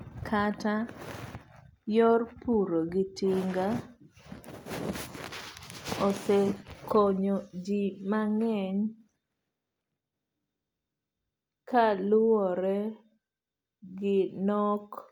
kata yor puro gi tinga osekonyo ji mang'eny kaluwore gi nok